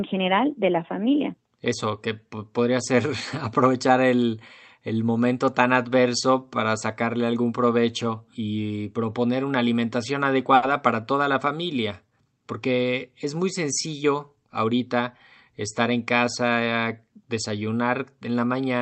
general de la familia. Eso, que podría ser aprovechar el, el momento tan adverso para sacarle algún provecho y proponer una alimentación adecuada para toda la familia. Porque es muy sencillo ahorita estar en casa, desayunar en la mañana